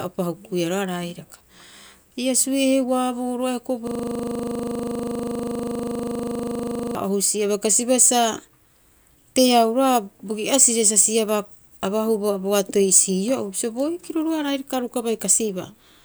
hukuiia roga'a rairaka. Ai asu'ee heuaaboo roga'a hioko'i agaa ohusii, abai kasibaa sa teau roga'a bogi'asire, sa siabaa abahuuba boatoi isii'o'ue, bisio boikiro roga'a rairaka aru uka bai kasibaa.